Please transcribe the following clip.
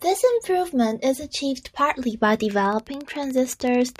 This improvement is achieved partly by developing transistors